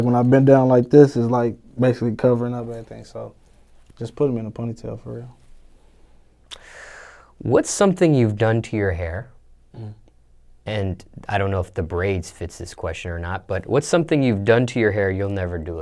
when I bend down like this, it's like basically covering up everything. So just put them in a ponytail for real. What's something you've done to your hair? Mm. And I don't know if the braids fits this question or not, but what's something you've done to your hair you'll never do